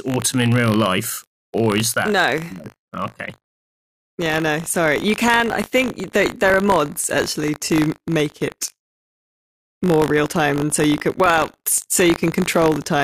autumn in real life, or is that no? Oh, okay. Yeah, no, sorry. You can. I think there, there are mods actually to make it more real time, and so you could well, so you can control the time